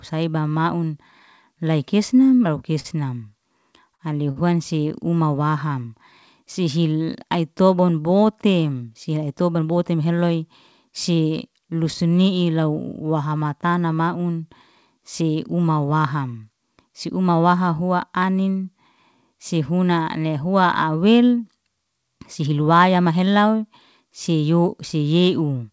saiba maun, laikisnen laikisnam ai lehuan sei uma waham, se hil ai tobun botem, sia ai tobem botem heloy si lusni'i lau waha matana maun, sei uma waham si uma wahahua anin si huna ne huwa awil si hilu waya mahelau si you si ye'u,